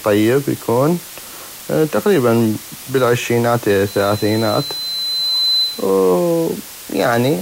طيب يكون تقريبا بل العيشينات الى الثلاثينيات وويعني